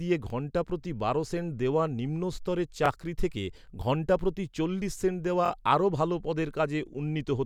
দিয়ে ঘণ্টা প্রতি বারো সেন্ট দেওয়া নিম্নস্তরের চাকরি থেকে ঘণ্টাপ্রতি চল্লিশ সেন্ট দেওয়া আরও ভাল পদের কাজে উন্নীত